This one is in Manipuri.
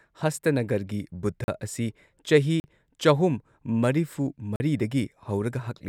ꯍꯁꯇꯅꯒꯔꯒꯤ ꯕꯨꯗꯙ, ꯑꯁꯤ ꯆꯍꯤ ꯆꯍꯨꯝ ꯃꯔꯤꯐꯨ ꯃꯔꯤꯗꯒꯤ ꯍꯧꯔꯒ ꯍꯛꯂꯤ꯫